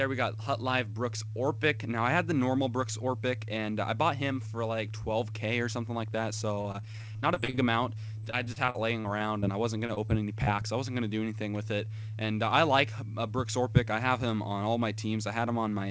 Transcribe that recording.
there. We got Hut Live Brooks Orpik. Now, I had the normal Brooks Orpik, and I bought him for like 12K or something like that, so uh, not a big amount. I just had it laying around, and I wasn't going to open any packs. I wasn't going to do anything with it. And uh, I like uh, Brooks Orpik. I have him on all my teams. I had him on my